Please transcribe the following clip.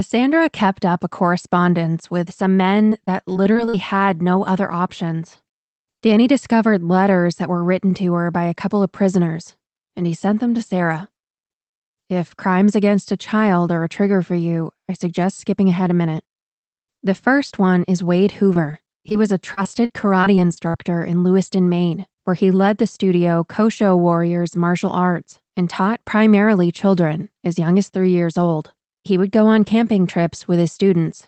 Cassandra kept up a correspondence with some men that literally had no other options. Danny discovered letters that were written to her by a couple of prisoners, and he sent them to Sarah. If crimes against a child are a trigger for you, I suggest skipping ahead a minute. The first one is Wade Hoover. He was a trusted karate instructor in Lewiston, Maine, where he led the studio Kosho Warriors Martial Arts and taught primarily children as young as three years old. He would go on camping trips with his students,